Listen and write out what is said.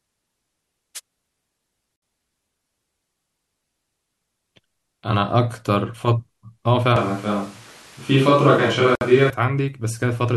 أنا أكتر فترة أه فاهمك فاهمك في فترة كانت شبه ديت عندي بس كانت فترة